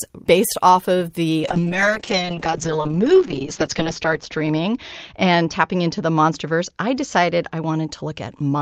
based off of the American Godzilla movies that's going to start streaming and tapping into the monsterverse, I decided I wanted to look at